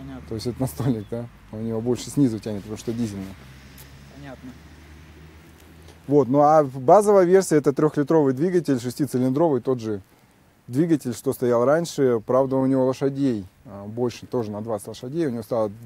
Понятно. То есть это настольник, да? У него больше снизу тянет, потому что дизельный. Понятно. Вот, ну а базовая версия это трехлитровый двигатель, шестицилиндровый, тот же двигатель, что стоял раньше. Правда, у него лошадей а, больше, тоже на 20 лошадей. У него стало